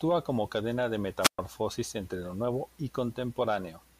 actúa como cadena de metamorfosis entre lo nuevo y contemporáneo.